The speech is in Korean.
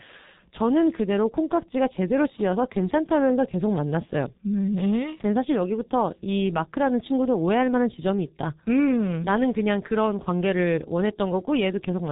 저는 그대로 콩깍지가 제대로 씌여서 괜찮다면서 계속 만났어요. 네. 사실 여기부터 이 마크라는 친구도 오해할 만한 지점이 있다. 음. 나는 그냥 그런 관계를 원했던 거고 얘도 계속